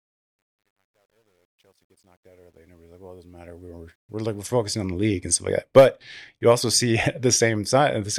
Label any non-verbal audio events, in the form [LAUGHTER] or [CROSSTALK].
these teams, like, when they get knocked out early, like Chelsea gets knocked out early, and everybody's like, well, it doesn't matter. We are we're like, we're focusing on the league and stuff like that. But you also see [LAUGHS] at the same side, at the same